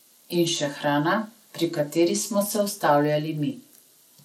In še hrana, pri kateri smo se ustavljali mi.